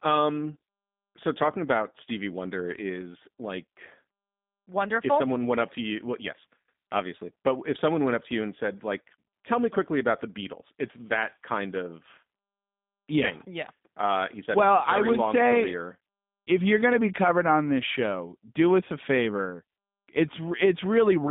Um so talking about Stevie Wonder is like Wonderful. if someone went up to you well yes, obviously. But if someone went up to you and said like tell me quickly about the Beatles. It's that kind of yeah, thing. yeah. Uh, he said, "Well, I would say career. if you're going to be covered on this show, do us a favor. It's it's really